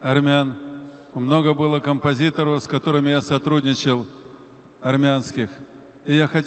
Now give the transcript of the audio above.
армян. Много было композиторов, с которыми я сотрудничал, армянских. И я хотел,